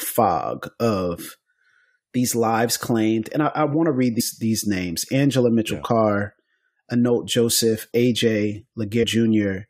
fog of these lives claimed. And I, I want to read these these names: Angela Mitchell yeah. Carr, Anolt Joseph, AJ Laguerre Jr.,